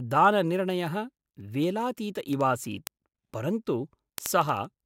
दाननिर्णयः वेलातीत इवासीत्, परन्तु सः